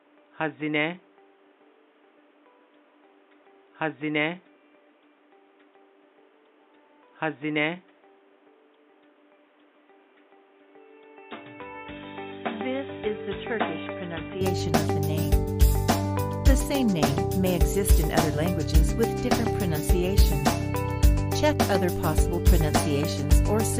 hazine hazine hazine This is the Turkish pronunciation of the name. The same name may exist in other languages with different pronunciations. Check other possible pronunciations or